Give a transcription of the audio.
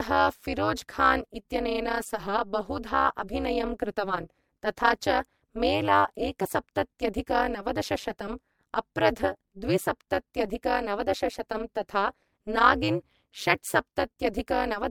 फिरोजखान इत्यनेन सह बहुधा अभिनयं कृतवान् तथा च मेला एकसप्तत्यधिक नवदशशतं , अप्रध् द्विसप्तत्यधिक नवदशशतं तथा नागिन् षट्सप्तत्यधिक